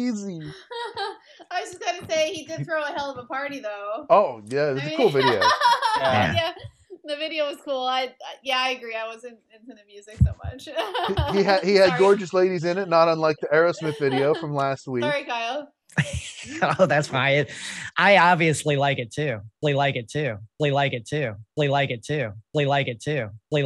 easy. I was just gonna say he did throw a hell of a party, though. Oh yeah, it's mean, a cool video. yeah. yeah. the video was cool. I, yeah, I agree. I wasn't into the music so much. he, he, had he had Sorry. gorgeous ladies in it, not unlike the Aerosmith video from last week. Sorry, Kyle. oh, that's fine. I obviously like it too.